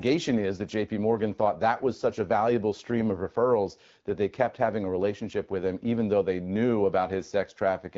allegation is that JP Morgan thought that was such a valuable stream of referrals that they kept having a relationship with him even though they knew about his sex trafficking